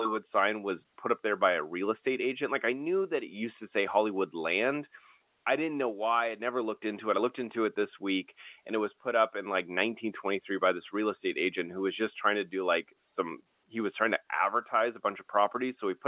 Hollywood sign was put up there by a real estate agent. Like, I knew that it used to say Hollywood land. I didn't know why. I never looked into it. I looked into it this week and it was put up in like 1923 by this real estate agent who was just trying to do like some he was trying to advertise a bunch of properties. So he put